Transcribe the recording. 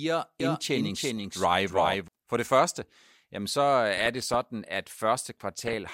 fire indtjeningsdriver. For det første, jamen så er det sådan, at første kvartal